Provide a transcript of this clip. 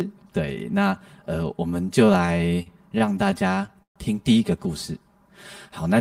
对，那呃，我们就来让大家听第一个故事。好，那